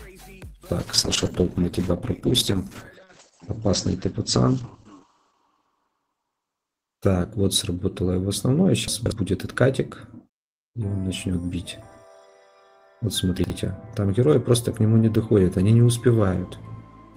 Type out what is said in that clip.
Так, Саша Топ, мы тебя пропустим. Опасный ты пацан. Так, вот сработало его основное. Сейчас будет откатик. И он начнет бить. Вот смотрите, там герои просто к нему не доходят, они не успевают.